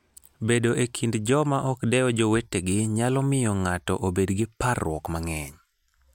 Bedo e kind joma ok dew jowetegi nyalo miyo ng'ato obed gi parruok mang'eny.